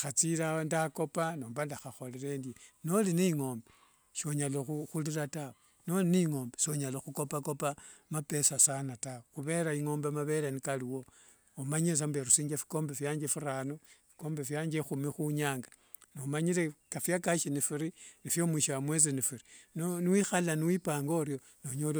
ndakhathire ndakopa nomba ndakhakhorere endie nori ne ingombe sonyala khukopakopa mapesa sana tawe khuvera ingombe mavere nikariwo omanyire sa mbu erusianga vikombe vyange phirano phikombe phiange ekhumi khunyanga omanyire vyakashi niphiri phia mwisho wa mwezi ni phiri niwikhala niwipanga orio nonyola